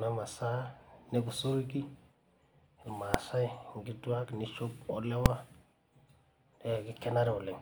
nishopi inkituak, ilewa kenare oleng